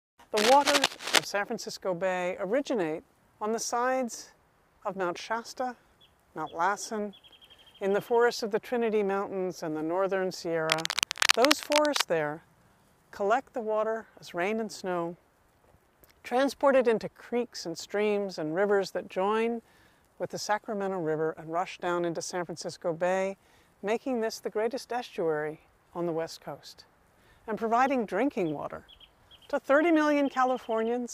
The waters of San Francisco Bay originate on the sides of Mount Shasta, Mount Lassen, in the forests of the Trinity Mountains and the Northern Sierra. Those forests there collect the water as rain and snow, transport it into creeks and streams and rivers that join with the Sacramento River and rush down into San Francisco Bay, making this the greatest estuary on the West Coast, and providing drinking water to 30 million Californians